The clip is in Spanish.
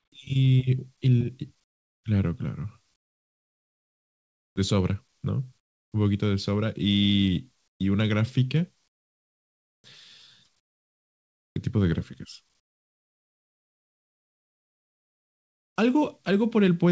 Y, y- y- claro, claro, de sobra, ¿no? Un poquito de sobra y, y una gráfica. ¿Qué tipo de gráficas? Algo, algo por el, pues,